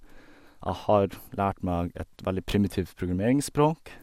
Jeg har lært meg et veldig primitivt programmeringsspråk.